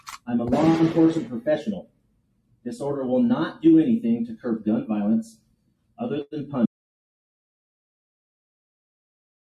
I'm a law enforcement professional. This order will not do anything to curb gun violence other than punish constitutional